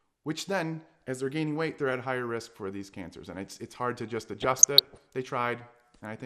which then, as they're gaining weight, they're at higher risk for these cancers. And it's, it's hard to just adjust it. They tried, and I think